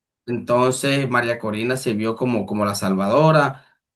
Entonces María Corina se vio como, como la salvadora,